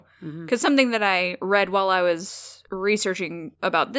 Because mm-hmm. something that I read while I was researching about